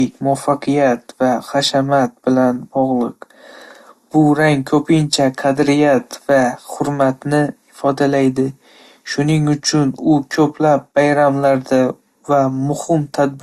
muvaffaqiyat va hashamat bilan bog'liq. Bu rang ko'pincha qadriyat va hurmatni ifodalaydi, shuning uchun u ko'plab bayramlarda va muhim